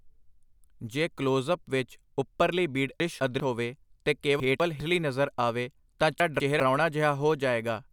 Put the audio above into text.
ਜੇ ਕਲੋਜ਼-ਅਪ ਵਿਚ ਉਪਰਲੀ ਬੀੜ ਅਦ੍ਰਿਸ਼ ਹੋਵੇ ਤੇ ਕੇਵਲ ਹੇਠਲੀ ਨਜ਼ਰ ਆਵੇ, ਤਾਂ ਚਿਹਰਾ ਡਰਾਉਣਾ ਜਿਹਾ ਹੋ ਜਾਏਗਾ.